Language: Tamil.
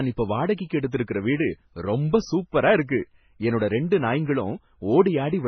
இப்ப வாடகைக்கு எடுத்துருக்கற வீடு ரொம்ப சூப்பரா இருக்கு, என்னோட ரெண்டு நாய்ங்களும் ஓடியாடி